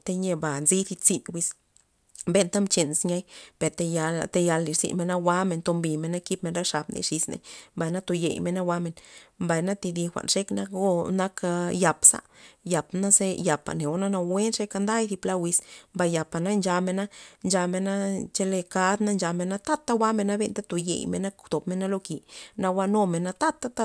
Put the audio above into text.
teyia ba nzi tzi'n wiz, mbenta mchez niay per ta yala per talay lirzynmena jwa'mena tombimena kibney re xab xis ney, mbay na to yeimena jwa'men, mbay na thi dib jwa'n nxek nak go nak yap za yap mnaze yapa neo nawue nxeka nday pla wiz mbay yapa na nchamena- nchamena chele kad na nchamena tata jwa'mena benta toyeimena tob mena lo ki na jwa'numena